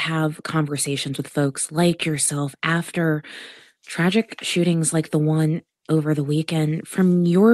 have conversations with folks like yourself after tragic shootings like the one over the weekend. From your